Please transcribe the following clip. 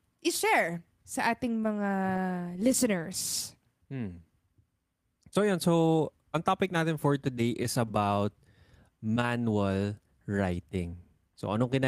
i-share sa ating mga listeners. Hmm. So yun, so ang topic natin for today is about manual writing. So anong